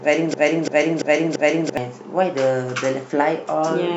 pants why the the fly all